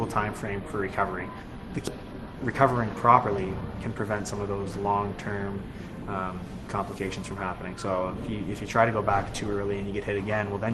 time frame for recovery the key recovering properly can prevent some of those long-term um, complications from happening. So if you, if you try to go back too early and you get hit again, well, then